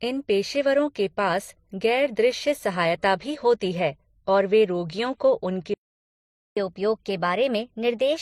इन पेशेवरों के पास गैर दृश्य सहायता भी होती है, और वे रोगियों को उनके उपयोग के बारे में निर्देश